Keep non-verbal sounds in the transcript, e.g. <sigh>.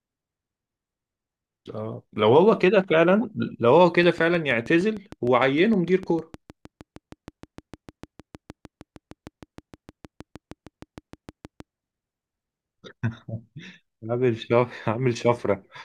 اه لو هو كده فعلا لو هو كده فعلا يعتزل وعينه مدير كوره <laughs> عامل شف... عامل شفره